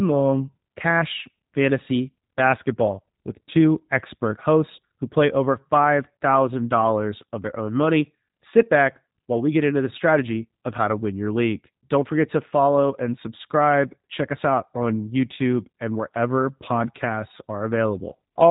long cash fantasy basketball with two expert hosts who play over $5,000 of their own money. Sit back while we get into the strategy of how to win your league. Don't forget to follow and subscribe. Check us out on YouTube and wherever podcasts are available. All